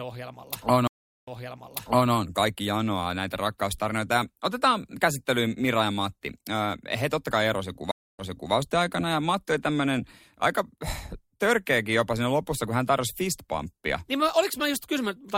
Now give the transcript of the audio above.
yleisohjelmalla. On, on. Kaikki janoaa näitä rakkaustarinoita. Ja otetaan käsittelyyn Mira ja Matti. He totta kai erosi kuvausten aikana ja Matti oli tämmöinen aika törkeäkin jopa siinä lopussa, kun hän tarjosi fistpampia. Niin mä, oliks mä just kysymys, tai